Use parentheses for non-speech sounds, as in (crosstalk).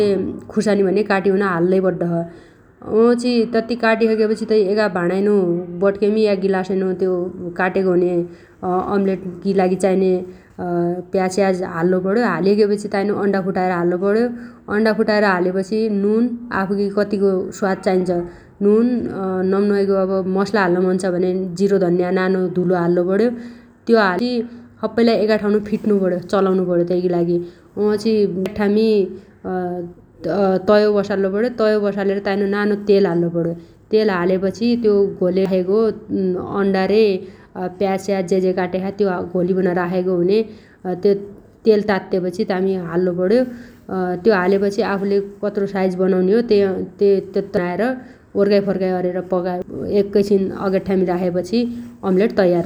खुसानी भने काटिबन हाल्लै पड्डोछ । वछी तत्ती काटिसगेपछी (noise) तै एगा भाणाइनो बट्गेमी या गिलासैनो त्यो काटेगो हुने अम्लेटगी लागि चाइने अ प्याज स्याज हाल्लो पण्यो । हालिसगेपछि ताइनो अण्डा फुटाएर हाल्लुपण्यो । अण्डा फुटाएर हालेपछी नुन आफुगी कत्तिगो स्वाद चाइन्छ नुन नम्नमाइगो अब मसला हाल्ल मन छ भने जिरो धन्न्या नानो धुलो हाल्लो पण्यो । त्यो हालेपछी सप्पै लाइ एगैठाउनो फिट्नुपण्यो चलाउनुपण्यो तैगीलागि । वछी अगेठ्ठामी (hesitation) तयो बसाल्लु पण्यो । तयो बसालेर ताइनो नानो तेल हाल्लोपण्यो । तेल हालेपछी त्यो घोलेर राखेगो (hesitation) अण्डा रे प्याज स्याज जेजे काट्या छ त्यो घोलिबन राखेगो हुन्या तेल तात्तेपछि तामी हाल्लोपण्यो । त्यो हालेपछि आफुले कत्रो साइज बनाउने हो त्यै_तेत्तरै बनाएर वर्गाइ फर्गाइ अरेर पगाइ (hesitation) एकैछिन अगेठ्ठामी राखेपछि अम्लेट तयार